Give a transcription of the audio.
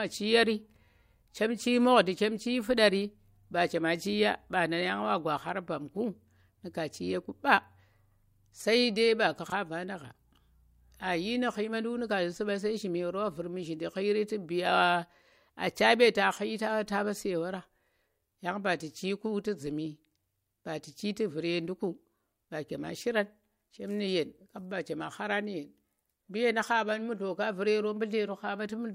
wa chi yari, chem chi mu̱gndi, chem chi fuɗari, ba chema chi ya, mɓanda yang wa gwa khari mbam ku, nu̱ ka chi ya ku ba sai dai ba ƙu̱ gha vada gha, a yi nu̱ nghi ma nɗu̱k nu̱ ka nɗu̱ su̱ ɓa sai zhime war ta vu̱r mu̱zhndi ghiri tu biya achaba ta ghi ta ɓa su̱ ye wara, yang ba tu̱ chi ku, tu̱ zu̱mi. mba tu̱ chi tu̱ vu̱r yen ndu̱ku̱, ba chema shirang chem nu̱ yeng kap ba chema kharang nu̱ yen, mu yena khaɓa mudlo ka vu̱r yero. mbu dlero gha mba mudlo